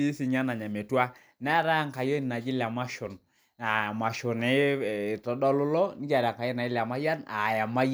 di si ninye nanya metua. Neeta enkayioni naji lemashon. Masho naa itodolu ilo, nikiata enkayioni naji lemayian ah emayian